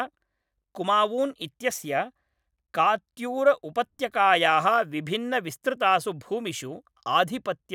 कुमावून् इत्यस्य कात्यूरउपत्यकायाः विभिन्नविस्तृतासु भूमिषु आधिपत्यं